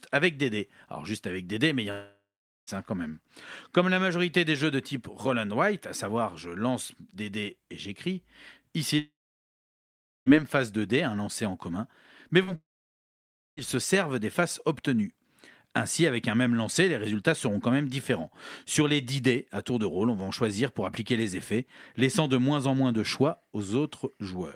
avec des dés. Alors juste avec des dés, mais il y hein, quand même. Comme la majorité des jeux de type Roll White, à savoir je lance des dés et j'écris, ici mêmes faces de dés, un hein, lancer en commun, mais vont ils se servent des faces obtenues. Ainsi, avec un même lancer, les résultats seront quand même différents. Sur les 10 dés, à tour de rôle, on va en choisir pour appliquer les effets, laissant de moins en moins de choix aux autres joueurs.